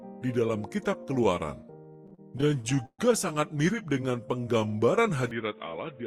di dalam kitab keluaran. Dan juga sangat mirip dengan penggambaran hadirat Allah di atas tabut